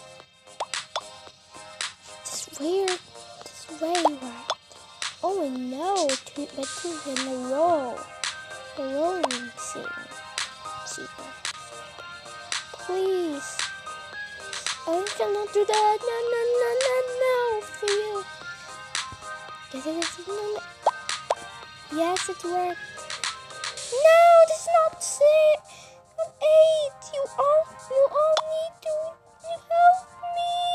This way, this way, right? Oh no, two, but two in a row. The rolling scene. Super. Please. I cannot do that. No, no, no, no, no. For you. Is it no, no. Yes, it worked. No, this is not safe. Eight, you all, you all need to help me.